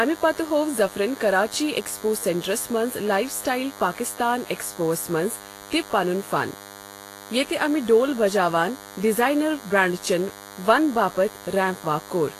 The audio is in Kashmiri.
اَمہِ پتہٕ ہوو ظفرَن کراچی ایکسپو سینٹرَس منٛز لائف سٹایِل پاکستان ایکسپوَس منٛز تہِ پنٗن فن ، ییٚتہِ امہِ ڈھول بجاوان ڈیزایِنر برانڈ چین ون باپتھ ریمپ واک کوٚر۔